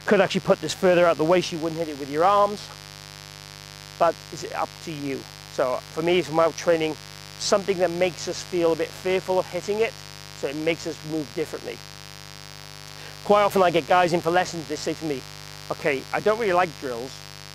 could actually put this further out the way so you wouldn't hit it with your arms, but is it up to you? So for me, it's about training something that makes us feel a bit fearful of hitting it, so it makes us move differently. Quite often I get guys in for lessons, they say to me, okay, I don't really like drills,